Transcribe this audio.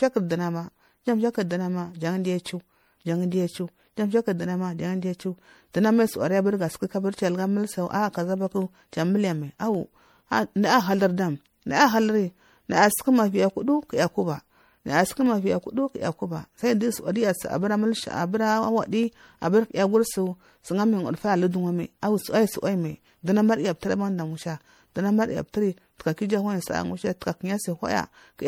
amchakuri duna iju amchakuri dunama jan giya adiu jan yiya achu iju amchakuri dunu ma jau giya uw dunama ayi suwa aragu ban dam mai abiri kiya aia mulusu naya ahuluri dam naya ahaluri naya asuku ma viyi akudu kunaga akuba naya asuku iva viyi akudu kunayu akuba sai duya abiri amul anwadi abiri kinu naya aguri sungu alari miya ungudu faya ala danwa mai dunamaryu apturi ban dau dunamunya apturi haga ku iju anayi sala anu ngusha ku ngushaya ki